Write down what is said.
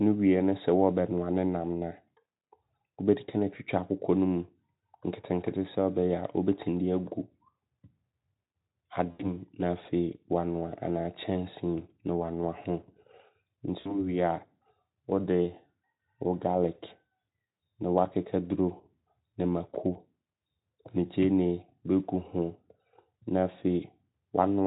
no wie ne sɛ wɔɔbɛnoa ne nam a,wobɛdikane atwitwa akokɔ no mu nketenkete sɛ ɔbɛyɛ wobɛtim de agu ademu na afei wanoa. Anaa kyɛnsee mu wanoa ho. Enti wowie a, wode wo garlic ne w'akekaduro ne mako ne gyeenee bɛgu ho. Na afei wanoa